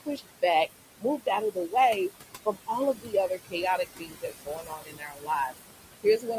pushed back, moved out of the way from all of the other chaotic things that's going on in our lives. Here's what